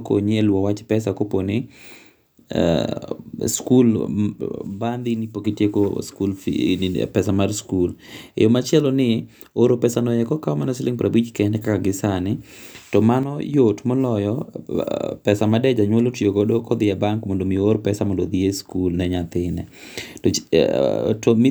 konyi e luwo wach pesa ka po ni skul bandhi ni pok itieko skul fee pesa mar school e yo machielo ni ro pesa no kawo ma siling piero abich kaka gi sani to mano yot moloyo pesa made janyuol otiyo go do ka odhi e bengi mondo mi oro pesa odhi e school ne nyathine to